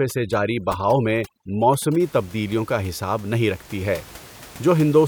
سے جاری بہاؤ میں موسمی تبدیلیوں کا حساب نہیں رکھتی ہے جو